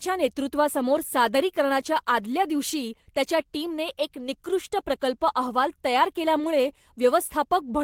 नेतृत्वासमोर सादरीकरणाच्या आदल्या दिवशी, त्याच्या टीमने एक निकृष्ट प्रकल्प अहवाल तयार केल्यामुळे व्यवस्थापक